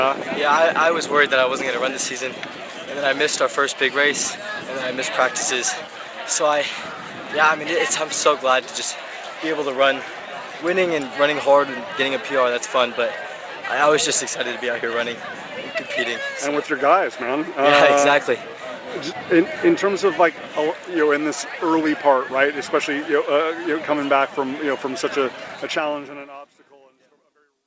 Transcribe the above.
Yeah. Yeah, I, I was worried that I wasn't going to run this season, and then I missed our first big race, and then I missed practices. So I, yeah, I mean, it's I'm so glad to just be able to run, winning and running hard and getting a PR. That's fun, but I, I was just excited to be out here running and competing. So. And with your guys, man. Yeah, uh, exactly in, in terms of like you know in this early part right especially you know, uh, you know coming back from you know from such a, a challenge and an obstacle and yeah. sort of a very